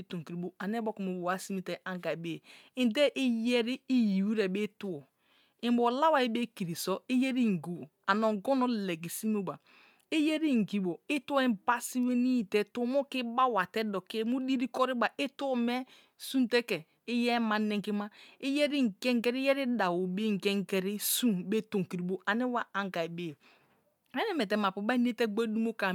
tomkiri bu ane boka me bo wa sinie te angai beye indé iyeri iyi wire be tno mbo kwas be kinso yen ingiwo we ongono legisime wa, layer megilor tuo and mbasi wenii te tus me oki bawa te dokse mu diri horiba etno me sum te ke yeri ma wengi wman yer ingen gen lyer dawa be ingerigen sun be tomkri bu dabo bichumo konte i awoma ande wa angar beye. Ane miete ma pu bai inete gooi dumo kua-a